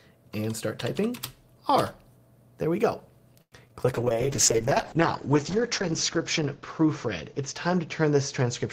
and start typing "r." There we go. Click away to save that. Now, with your transcription proofread, it's time to turn this transcription